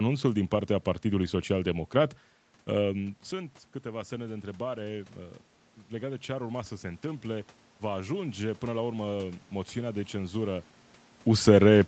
anunțul din partea Partidului Social Democrat. Um, sunt câteva semne de întrebare uh, legate de ce ar urma să se întâmple. Va ajunge până la urmă moțiunea de cenzură USR